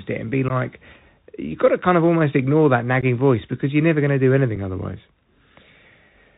it and be like, you've got to kind of almost ignore that nagging voice because you're never going to do anything otherwise.